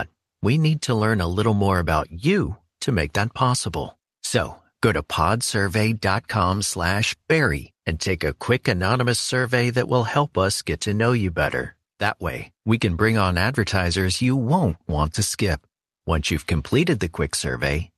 we need to learn a little more about you to make that possible. So go to podsurvey.com slash Berry and take a quick anonymous survey that will help us get to know you better. That way, we can bring on advertisers you won't want to skip. Once you've completed the quick survey,